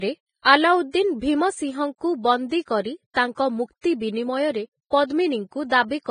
ଆଲାଉଦ୍ଦିନ୍ ଭୀମସିଂହଙ୍କୁ ବନ୍ଦୀ କରି ତାଙ୍କ ମୁକ୍ତି ବିନିମୟରେ ପଦ୍ମିନୀଙ୍କୁ ଦାବି